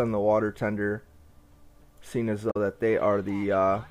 send the water tender. Seeing as though that they are the... Uh,